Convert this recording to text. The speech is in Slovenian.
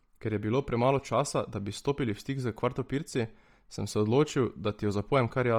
Ker je bilo premalo časa, da bi stopili v stik s Kvatropirci, sem se odločil, da ti jo zapojem kar